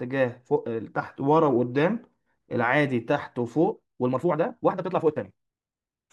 الاتجاه فوق تحت ورا وقدام العادي تحت وفوق والمرفوع ده واحده بتطلع فوق التانية